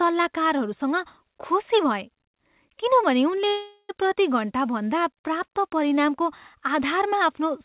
सल्लाहकारसँग खुसी भएँ किनभने उनले प्रतिघन्टाभन्दा प्राप्त परिणामको आधारमा आफ्नो शुल्क लिए।